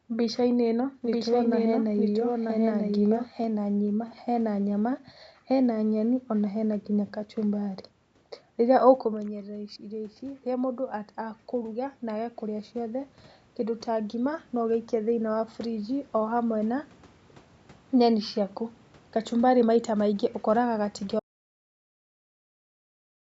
Mbica-inĩ ĩno nĩ tũrona hena irio, hena ngima, hena nyama, hena nyeni ona hena kachumbari, rĩrĩa ũkũmenyera irio ici, rĩrĩa mũndũ akũruga na age kũrĩa ciothe kĩndũ ta ngima no wĩkie thĩinĩ wa fridge hamwe na nyeni ciaku, kachumbari maita maingĩ ũkoraga gatingĩhota